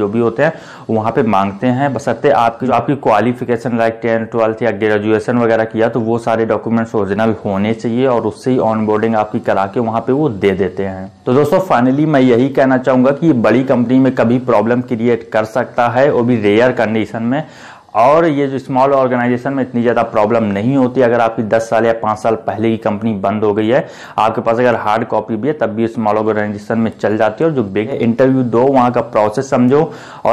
जो भी होते हैं वहाँ पर मांगते हैं बस सत्य आपकी जो आपकी क्वालिफिकेशन लाइक टेंथ ट्वेल्थ या ग्रेजुएसन वगैरह किया तो वो सारे डॉक्यूमेंट्स ओरिजिनल होने चाहिए और उससे ही ऑनबोर्डिंग आपकी करा के वहाँ पर वो दे देते हैं तो दोस्तों फाइनली मैं यही कहना चाहूँगा कि बड़ी कंपनी में कभी प्रॉब्लम क्रिएट कर सकता है वो भी रेयर कंडीशन में और ये जो स्मॉल ऑर्गेनाइजेशन में इतनी ज़्यादा प्रॉब्लम नहीं होती अगर आपकी 10 साल या 5 साल पहले की कंपनी बंद हो गई है आपके पास अगर हार्ड कॉपी भी है तब भी स्मॉल ऑर्गेनाइजेशन में चल जाती है और जो बिग इंटरव्यू दो वहाँ का प्रोसेस समझो और